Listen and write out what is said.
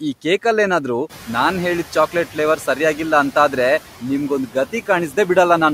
ಈ ಕೇಕಲ್ಲೇನಾದ್ರೂ ನಾನ್ ಹೇಳಿದ್ ಚಾಕ್ಲೇಟ್ ಫ್ಲೇವರ್ ಸರ್ಯಾಗಿಲ್ಲ ಅಂತಾದ್ರೆ ನಿಮ್ಗೊಂದ್ ಗತಿ ಕಾಣಿಸ್ದೇ ಬಿಡಲ್ಲ ನಾನು!